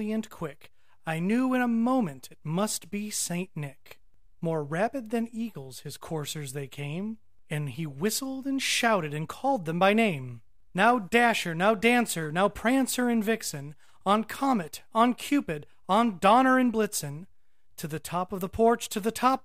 and quick, I knew in a moment it must be Saint Nick. More rapid than eagles his coursers they came, and he whistled and shouted and called them by name. Now Dasher, now Dancer, now Prancer and Vixen, on Comet, on Cupid, on Donner and Blitzen, to the top of the porch, to the top